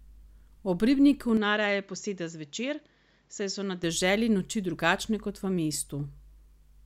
Ob ribniku najraje poseda zvečer, saj so na deželi noči drugačne kot v mestu.